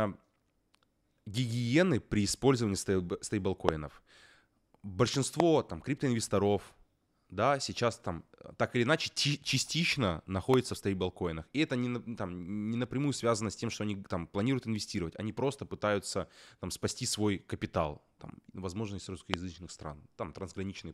гигиены при использовании стейблкоинов. Большинство там, криптоинвесторов, да, сейчас там э, так или иначе частично находится в стейблкоинах. И это не, там, не напрямую связано с тем, что они там планируют инвестировать. Они просто пытаются там спасти свой капитал, там, возможность русскоязычных стран, там трансграничные